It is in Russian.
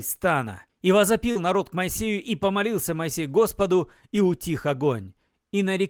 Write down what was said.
стана. И возопил народ к Моисею, и помолился Моисей Господу, и утих огонь. И нарекли